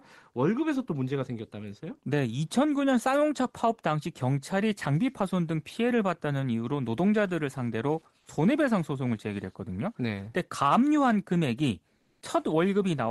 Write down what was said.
월급에서 또 문제가 생겼다면서요? 네, 2009년 쌍용차 파업 당시 경찰이 장비 파손 등 피해를 봤다는 이유로 노동자들을 상대로 손해배상 소송을 제기했거든요. 네. 근데 감유한 금액이 첫 월급이